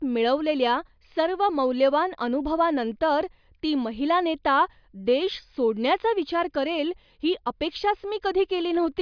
मिळवलेल्या सर्व मौल्यवान अनुभवानंतर, ती महिलानेता देश सोडण्याचा विचार करेल ही अपेक्षाच मी कधी केली नव्हती.